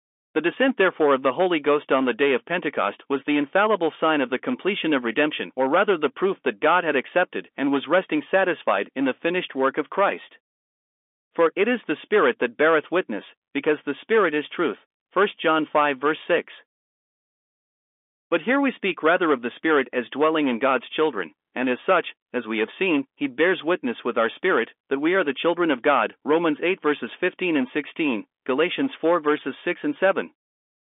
The descent, therefore, of the Holy Ghost on the day of Pentecost was the infallible sign of the completion of redemption, or rather the proof that God had accepted and was resting satisfied in the finished work of Christ. For it is the Spirit that beareth witness, because the Spirit is truth. 1 John 5, verse 6. But here we speak rather of the Spirit as dwelling in God's children, and as such, as we have seen, he bears witness with our spirit that we are the children of God. Romans 8 verses 15 and 16, Galatians 4 verses 6 and 7.